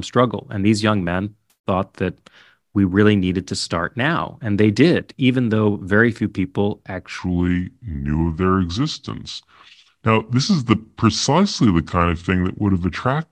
struggle, and these young men thought that we really needed to start now, and they did, even though very few people actually knew of their existence. Now, this is the precisely the kind of thing that would have attracted